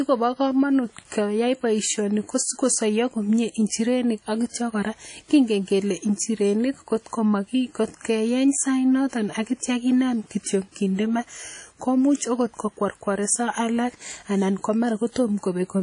asikobo komonut keyai boisioni ko sikosoiyo njirenik komie ak itya kora kingen kel njirenik kot ko maki kot keeny sait noton ak itya kinam kinde maa komuch akot kokworkworekso alak anan ko mara tom kobek